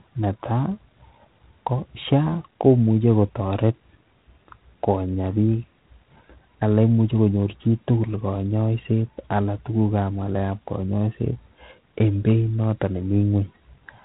netai ko SHA komuche kotoret Konya bik anan imuche konyor chitukul konyoiset alan tukukab ngalekab konyoiset en beit noton nemii ngweny